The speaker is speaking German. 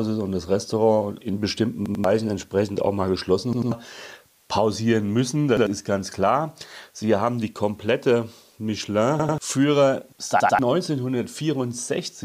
und das Restaurant in bestimmten Bereichen entsprechend auch mal geschlossen war, pausieren müssen, das ist ganz klar. Sie haben die komplette Michelin-Führer seit 1964